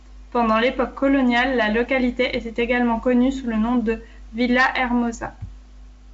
Pendant l'époque coloniale, la localité était également connue sous le nom de Villahermosa.